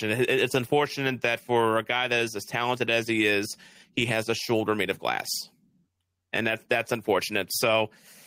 It, it's unfortunate that for a guy that is as talented as he is, he has a shoulder made of glass, and that's that's unfortunate. So